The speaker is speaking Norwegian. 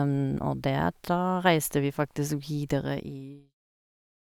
Og deretter reiste vi faktisk videre i jungelen.